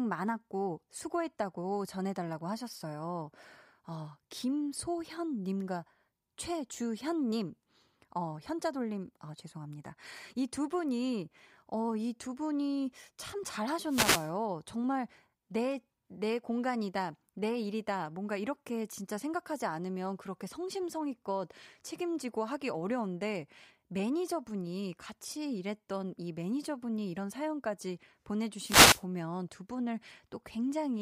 많았고 수고했다고 전해달라고 하셨어요. 어, 김소현님과 최주현님, 어, 현자돌림, 아, 어, 죄송합니다. 이 두 분이, 어, 이두 분이 참 잘하셨나봐요. 정말 내, 내 공간이다. 내 일이다. 뭔가 이렇게 진짜 생각하지 않으면 그렇게 성심성의껏 책임지고 하기 어려운데 매니저분이 같이 일했던 이 매니저분이 이런 사연까지 보내주신 거 보면 두 분을 또 굉장히